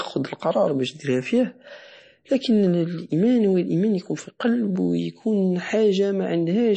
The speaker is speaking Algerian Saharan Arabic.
تاخد قرار بش ريرها فيه لكن الايمان هو ايمان يكون في القلب ويكون حاجة معندهاش